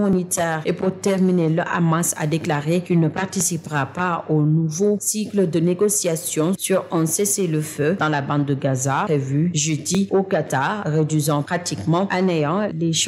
humanitaire. Et pour terminer, le Hamas a déclaré qu'il ne participera pas au nouveau cycle de négociations sur un cessez-le-feu dans la bande de Gaza prévu jeudi au Qatar, réduisant pratiquement à néant les